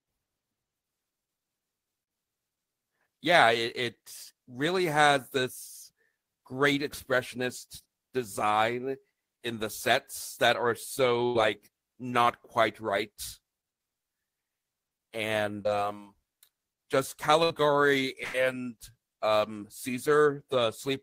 Yeah, it, it really has this great expressionist design in the sets that are so like not quite right, and um, just Caligari and um, Caesar the